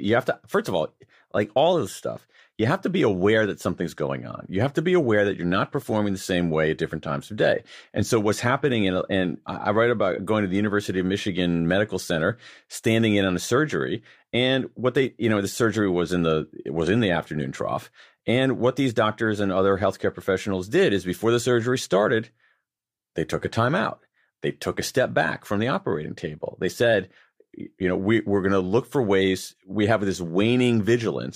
you have to first of all, like all of this stuff, you have to be aware that something's going on. You have to be aware that you're not performing the same way at different times of day. And so what's happening in, and I write about going to the University of Michigan Medical Center, standing in on a surgery. And what they, you know, the surgery was in the, was in the afternoon trough. And what these doctors and other healthcare professionals did is before the surgery started, they took a time out. They took a step back from the operating table. They said, you know we, we're going to look for ways we have this waning vigilance